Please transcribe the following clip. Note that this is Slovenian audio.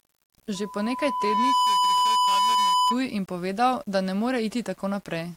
Že po nekaj tednih je prišel Kadler na Ptuj in povedal, da ne more iti tako naprej.